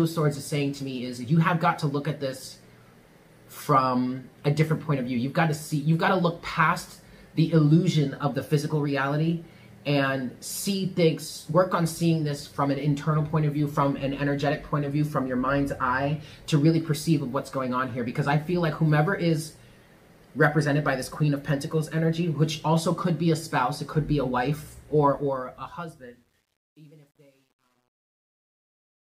of Swords is saying to me is you have got to look at this from a different point of view. You've got to see, you've got to look past the illusion of the physical reality and see things, work on seeing this from an internal point of view, from an energetic point of view, from your mind's eye, to really perceive what's going on here. Because I feel like whomever is represented by this Queen of Pentacles energy, which also could be a spouse, it could be a wife or or a husband, even if they um,